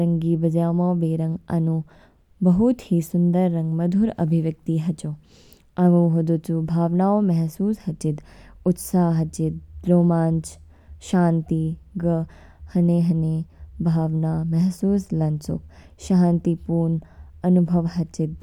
सारंगी बज्यामो बेरंग, आनु बहुत ही सुंदर रंग मधुर अभिव्यक्ति हाचो। आंगु होदो चू भावना ओ महसूस हाचिद। उत्साह हाचिद, रोमांच, शांति ग हने हने भावना महसूस लानचोक। शांतिपूर्ण अनुभव हाचिद।